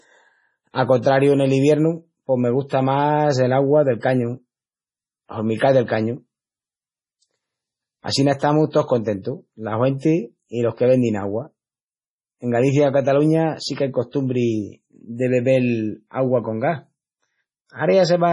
A contrariu, nel iviernu pos me gusta más el augua del cañu, hormi cai del cañu. Assina estamus tous contentus, las huentis i los que vendin augua. En Galicia o Cataluña sí qu'ai costumbri de bebel augua con gas. Ara ya se va